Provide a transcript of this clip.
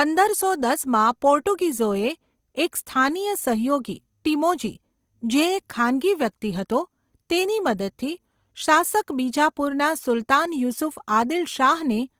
પંદરસો દસમાં, પોર્ટુગીઝોએ એક સ્થાનીય સહયોગી, ટીમોજી, જે એક ખાનગી વ્યક્તિ હતો, તેની મદદથી શાસક બીજાપુરના સુલતાન યુસુફ આદિલ શાહને